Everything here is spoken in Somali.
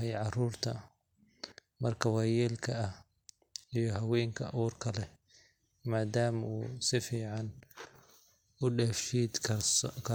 carruurta, dadka waayeelka ah, iyo haweenka uurka leh, maadaama uu si fudud u dheefshiin